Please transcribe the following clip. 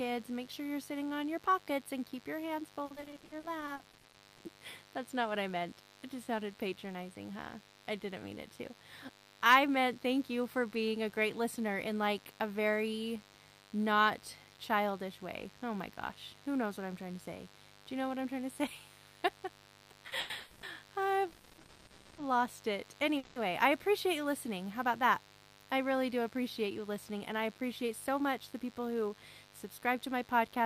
kids. Make sure you're sitting on your pockets and keep your hands folded in your lap. That's not what I meant. It just sounded patronizing, huh? I didn't mean it to. I meant thank you for being a great listener in like a very not childish way. Oh my gosh, who knows what I'm trying to say? Do you know what I'm trying to say? I've lost it. Anyway, I appreciate you listening. How about that? I really do appreciate you listening, and I appreciate so much the people who subscribe to my podcast